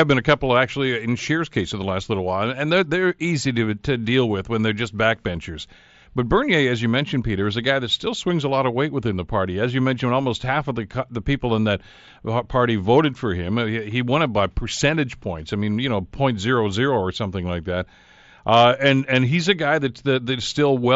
been a couple actually in Scheer's case in the last little while, and they're they're easy to to deal with when they're just backbenchers. But Bernier, as you mentioned, Peter, is a guy that still swings a lot of weight within the party. As you mentioned, almost half of the the people in that uh, party voted for him. Uh, he won it by percentage points. I mean, you know, point zero zero or something like that. Uh, and and he's a guy that's that, that's still